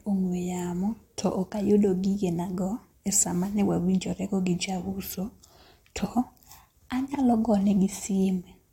ong'ue yamo, to ok ayudo gigenago e saa mane wawinjore go gi jauso, to anyalo gonegi simu